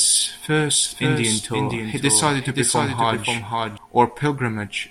this first Indian tour, he decided to perform Hajj or pilgrimage